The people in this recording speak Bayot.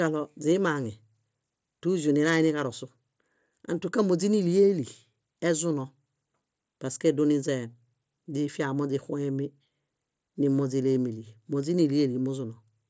źimaŋe, túĵur nilae niġarosu. Ãtuka móźinilieli, ezuno paske duninźeem, źifia moźixuemi nímoźileemeli. Móźinilieli muzuno.